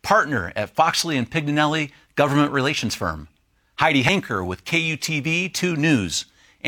partner at Foxley and Pignanelli Government Relations Firm, Heidi anchor with KUTV 2 News,